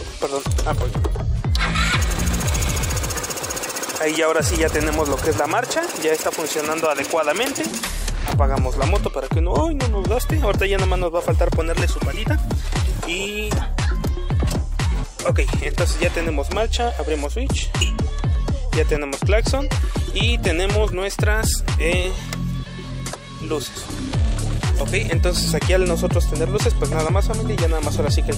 perdón, ah, pues. Ahí ahora sí ya tenemos lo que es la marcha, ya está funcionando adecuadamente apagamos la moto para que no, no nos gaste. Ahorita ya nada más nos va a faltar ponerle su palita. Y ok entonces ya tenemos marcha abrimos switch ya tenemos claxon y tenemos nuestras eh, luces ok entonces aquí al nosotros tener luces pues nada más familia ya nada más ahora sí que el